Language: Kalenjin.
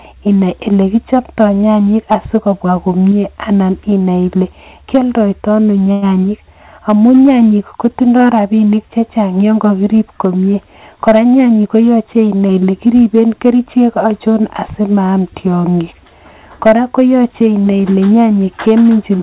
inai ile kichoptoo nyanyik asikopwa komyee anan inai ile kyoldotoi ano nyanyiik omun nyanyik kotindo rapinik chengang yoon kogiriib komyee, koraa nyanyik koyoche inai ile kiriben kerichek achon asimaam tyongiik, koraa koyoche inai ile nyanyikkeminchin